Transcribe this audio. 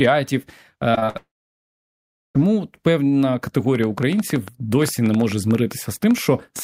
бурятів. чому певна категорія українців досі не може змиритися з тим, що саме